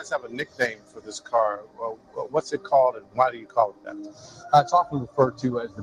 have a nickname for this car. What's it called and why do you call it that? Uh, it's often referred to as the